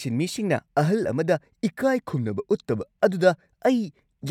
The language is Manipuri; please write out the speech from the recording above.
ꯁꯤꯟꯃꯤꯁꯤꯡꯅ ꯑꯍꯜ ꯑꯃꯗ ꯏꯀꯥꯏꯈꯨꯝꯅꯕ ꯎꯠꯇꯕ ꯑꯗꯨꯗ ꯑꯩ